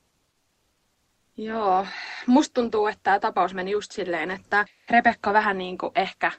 Joo, musta tuntuu, että tämä tapaus meni just silleen, että Rebekka vähän niin kuin ehkä